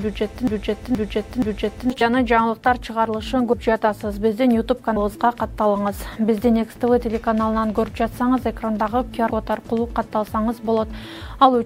арча медианын жаңылыктар чыгарылышын көрүп жатасыз биздин ютуб каналыбызга катталыңыз биздин кс тв телеканалынан көрүп жатсаңыз экрандагы qr код аркылуу катталсаңыз болот ал